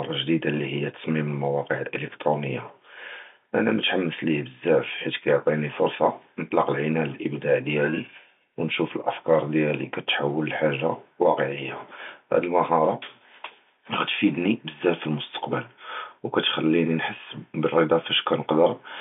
גְּדִידָה אֶלִי הִיָּא תַּסְמִים אֶל-מָווָאקִע אֶל-אֶלֶקְטְרוּנִיָּה. אֲנִי מְתוּחָ'ס לִיּ בְּזַבַּא, חִית כַיְּעְטִינִי פְרְסָה נְטַלַּק אֶל-עַנָאן לְאִיבְדַּאא דִיָּאלִי, וְנִשּׁוּף אֶל-אַפְקָּאר דִיָּאלִי כַּתִּתְחַוַּל לְחַאגָּה וָאקְעִיָּה. הַדִּיּ מְהַרָה גְּדִידָה כַתִּפִידְנִי בְּזַבַּא פִי אֶל-מֻסְתַקְבַּל, וְכַתְּחַ'לִינִי נְחַסּ בְּאֶל-רִדָּא פִיּש כַנִּתְקַדֵּר